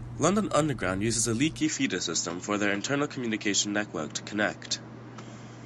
London Underground uses a leaky feeder system for their internal communication network "Connect".